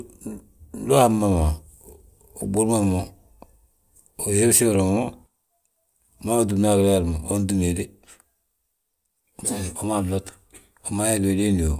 ndi uhab ma mo, uɓurma mo, uyósirma mo, umadama túmna a gileer ma, unan túm wéde, uman lot umada yaa diliin